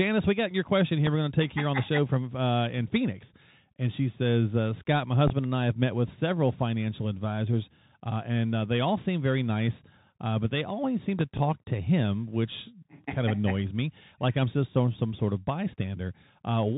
Janice, we got your question here. We're going to take here on the show from uh, in Phoenix. And she says, uh, Scott, my husband and I have met with several financial advisors, uh, and uh, they all seem very nice, uh, but they always seem to talk to him, which kind of annoys me. Like I'm just some, some sort of bystander. Uh, what